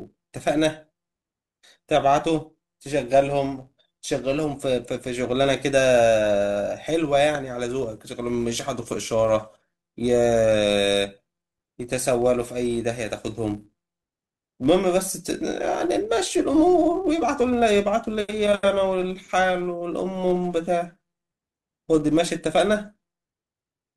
اتفقنا تبعته تشغلهم تشغلهم في في, في شغلانه كده حلوه يعني على ذوقك تشغلهم مش يحطوا في اشاره ي- يتسولوا في اي داهيه تاخدهم المهم بس ت... يعني نمشي الأمور ويبعتوا لنا يبعتوا لي أنا والحال والأم بتاع خد ماشي اتفقنا؟